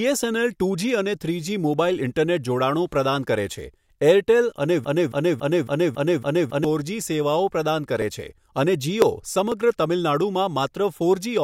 BSNL two G અને three G mobile internet જોડાણો પ્રદાન કરે છે, એરટેલ અને ફોરજી સેવાઓ પ્રદાન કરે છે અને જિઓ સમગ્ર તમિલનાડુમાં માત્ર ફોરજી